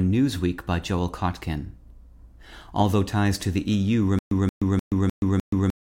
Newsweek by Joel Kotkin. Although ties to the EU remain